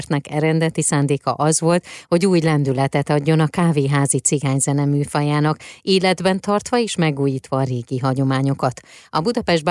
Róbertnek eredeti szándéka az volt, hogy új lendületet adjon a kávéházi cigányzene műfajának, életben tartva és megújítva a régi hagyományokat. A Budapest